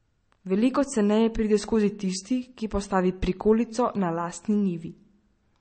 Veliko ceneje pride skozi tisti, ki postavi prikolico na lastni njivi.